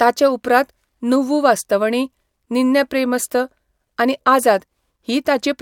ताचे उपरांत नुव्वु वास्तवणी, निन्ने प्रेमस्थ, आनी आझाद हीं ताचीं